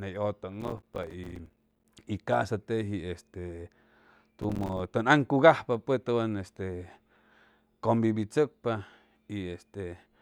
ye bling upa y casa tej este tumo tng angucujopa pues towang este combivitsocpa t este